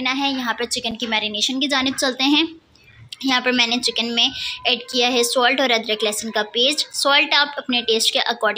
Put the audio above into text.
लेना है यहाँ पर चिकन की मैरिनेशन की जानब चलते हैं यहाँ पर मैंने चिकन में ऐड किया है सॉल्ट और अदरक लहसुन का पेस्ट सॉल्ट आप अपने टेस्ट के अकॉर्डिंग